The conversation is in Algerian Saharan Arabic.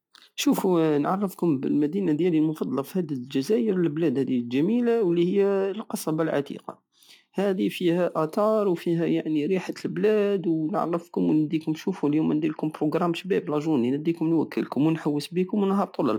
شوفو نعرفكم بالمدينة ديالي المفضلة في هاد الجزائر البلاد الجميلة والهي القصبة العتيقة هادي فيها اتار وفيها يعني ريحت لبلاد ونعرفكم ونديكم تشوفو ليومة نديرلكم بروقرام شباب لاجورني ونديكم نحوس بيكم لاجورني